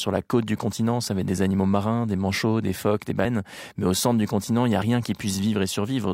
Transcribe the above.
sur la côte du continent, ça va être des animaux marins, des manchots, des phoques, des baleines, mais au centre du continent, il n'y a rien qui puisse vivre et survivre,